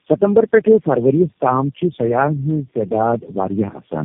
ستمبر پٮ۪ٹھٕ فروریَس تام چھِ سیاحَن ہٕنٛز تعداد واریٛاہ آسان۔